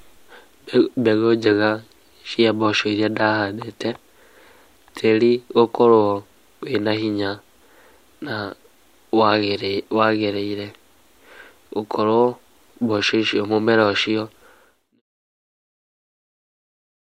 Mbegũ njega cia mboco iria ndahandĩte, tĩri gũkorwo wĩna hinya na wagĩrĩire, gũkorwo mboco icio mũmera ũcio nĩũrakoretwo ũkĩgucia maaĩ